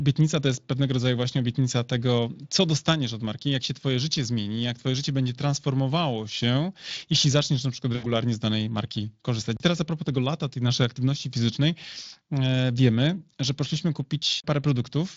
obietnica to jest pewnego rodzaju właśnie obietnica tego, co dostaniesz od marki, jak się twoje życie zmieni, jak twoje życie będzie transformowało się, jeśli zaczniesz na przykład regularnie z danej marki korzystać. Teraz a propos tego lata, tej naszej aktywności fizycznej, e, wiemy, że poszliśmy kupić parę produktów,